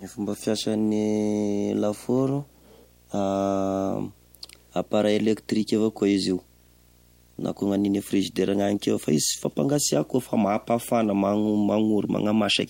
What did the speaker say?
Gne fomba fiasane lafaoro, appareil elektrika evakoa izy io, akô gny agniny e frizidera gnanikeo fa izy sy fampangatsia koa fa mampafana magnoro, magnamasaky